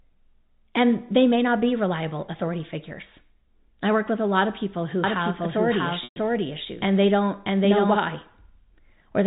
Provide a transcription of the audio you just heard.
And they may not be reliable authority figures. I work with a lot of people who have authority issues and they don't know why or